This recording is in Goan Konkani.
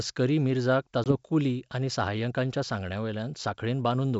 असकरी मिर्झाक ताचो कुली आनी सहाय्यकांच्या सांगण्यावेल्यान सांखळेन बांदून